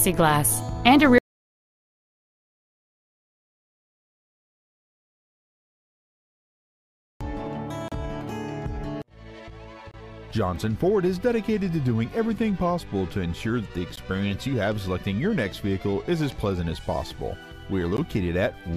glass, and a rear Johnson Ford is dedicated to doing everything possible to ensure that the experience you have selecting your next vehicle is as pleasant as possible. We are located at